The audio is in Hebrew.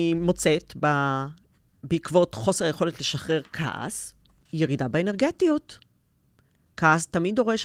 מוצאת ב... בעקבות חוסר היכולת לשחרר כעס, היא ירידה באנרגטיות. כעס תמיד דורש